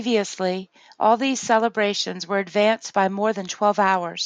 Previously, all these celebrations were advanced by more than twelve hours.